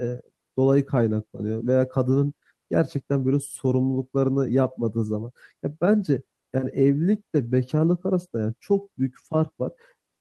e, dolayı kaynaklanıyor veya kadının gerçekten böyle sorumluluklarını yapmadığı zaman. Ya bence yani evlilikle bekarlık arasında yani çok büyük fark var.